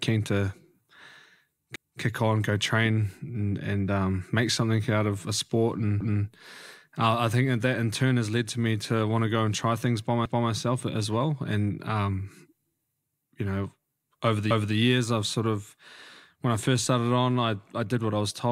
keen to kick on, go train, and, and um, make something out of a sport. And uh, I think that in turn has led to me to want to go and try things by myself as well. And um, you know, over the years, I've sort of, when I first started on, I, I did what I was